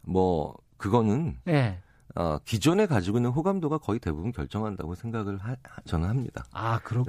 뭐 그거는 네. 어, 기존에 가지고 있는 호감도가 거의 대부분 결정한다고 생각을 하, 저는 합니다. 아 그렇군요.